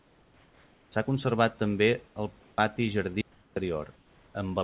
S'ha conservat també el pati-jardí posterior, amb